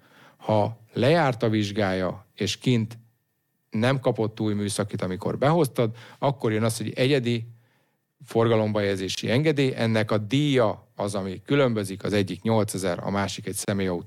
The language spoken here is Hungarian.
Ha lejárt a vizsgája, és kint nem kapott új műszakit, amikor behoztad, akkor jön az, hogy egyedi forgalomba helyezési engedély, ennek a díja az, ami különbözik, az egyik 8000, a másik egy személyautónál